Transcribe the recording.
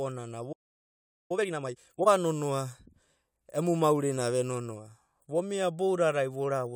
nana voverina mai vova nonoa emu maurina ve nonoa. Vomia bouda vora